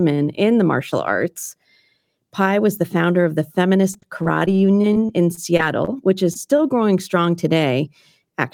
women in the martial arts. Py was the founder of the Feminist Karate Union in Seattle, which is still growing strong today,